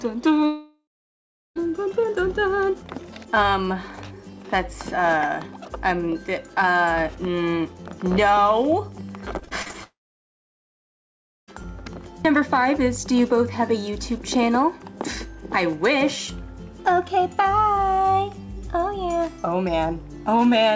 dun dun dun dun dun dun. Um, that's uh, i um, uh, mm, no. Number five is, do you both have a YouTube channel? I wish. Okay, bye. Oh, yeah. Oh, man. Oh, man.